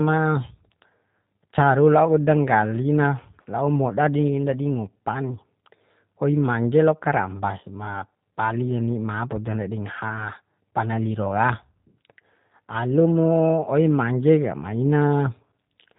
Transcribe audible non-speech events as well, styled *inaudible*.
ma caru laoku da nggali na lao moda di ndadi ngupa ni oi mangge lao karamba si ma paling ni'ma poda ndadi ngaha pana liri ka *noise* alumu oi mangge ke maina